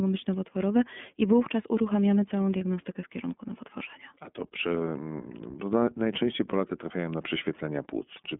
być nowotworowe i wówczas uruchamiamy całą diagnostykę w kierunku nowotworzenia. A to przy, bo najczęściej Polacy trafiają na prześwietlenia płuc. Czy